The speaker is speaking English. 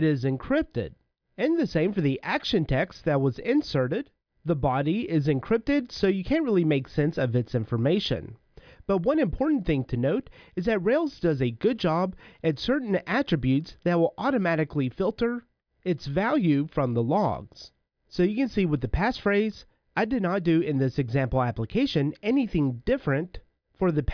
is encrypted. And the same for the action text that was inserted. The body is encrypted, so you can't really make sense of its information. But one important thing to note is that Rails does a good job at certain attributes that will automatically filter its value from the logs. So you can see with the passphrase, I did not do in this example application anything different for the